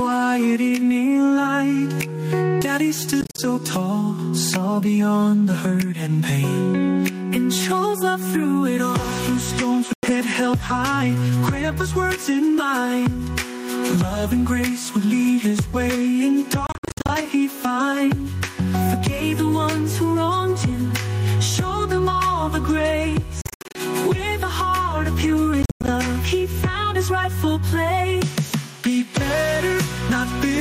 evening light Daddy stood so tall Saw beyond the hurt and pain And chose love through it all Through storms with head held high Grandpa's words in mind Love and grace would lead his way In darkness light he'd find Forgave the ones who wronged him Showed them all the grace With a heart of purest love He found his rightful place